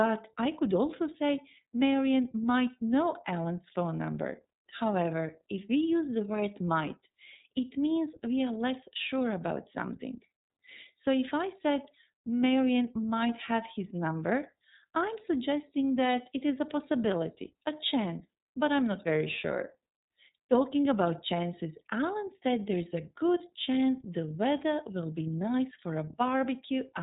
but I could also say Marian might know Alan's phone number. However, if we use the word might, it means we are less sure about something. So if I said Marian might have his number, I'm suggesting that it is a possibility, a chance, but I'm not very sure. Talking about chances, Alan said there's a good chance the weather will be nice for a barbecue